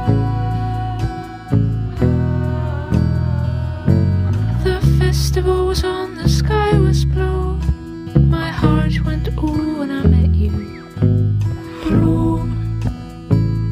Which went ooh when I met you. Broom.